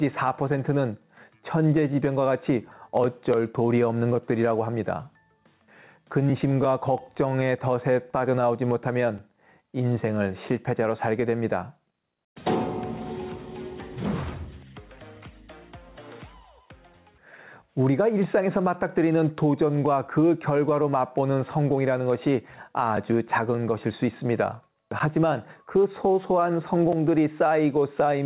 4%는 천재지변과 같이 어쩔 도리 없는 것들이라고 합니다. 근심과 걱정의 덫에 빠져나오지 못하면 인생을 실패자로 살게 됩니다. 우리가 일상에서 맞닥뜨리는 도전과 그 결과로 맛보는 성공이라는 것이 아주 작은 것일 수 있습니다. 하지만 그 소소한 성공들이 쌓이고 쌓이면